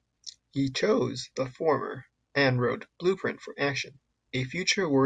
He chose the former, and wrote Blueprint for Action: A Future Worth